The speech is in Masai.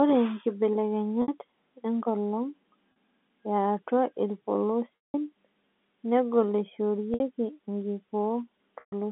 Ore nkibelekenyat enkolong yaatua irpolosien negol neishoorieki enkikoo toloshoo.